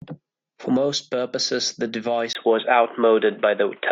For most purposes, the device was outmoded by the